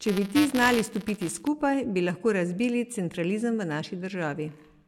Če bi ti znali stopiti skupaj, bi lahko razbili centralizem v naši državi.